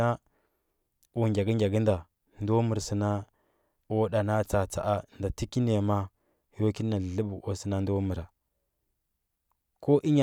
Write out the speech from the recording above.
inna aku gyakəgyakə nda nɗo kwa mər səna kwa ɗa na. a tsa, a tsa, a nda təkə nay a ma. a yo kəna lələba dəhə sə ina ndo məra ko ənya